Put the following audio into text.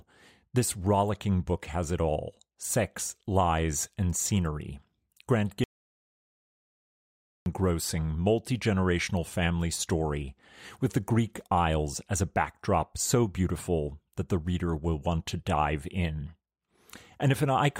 this rollicking book has it all sex, lies, and scenery. Grant engrossing multi generational family story with the Greek Isles as a backdrop so beautiful that the reader will want to dive in. And if an